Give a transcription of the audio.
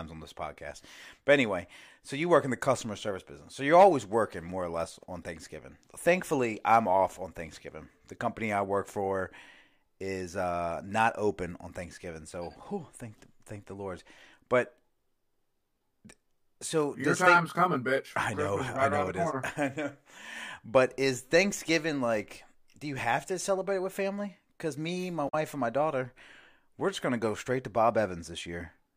on this podcast. But anyway, so you work in the customer service business. So you're always working more or less on Thanksgiving. Thankfully, I'm off on Thanksgiving. The company I work for is uh, not open on Thanksgiving. So whew, thank thank the Lord. But so your time's thing, coming, bitch. I know, right I know it is. I know. But is Thanksgiving like? Do you have to celebrate with family? because me, my wife, and my daughter, we're just gonna go straight to Bob Evans this year,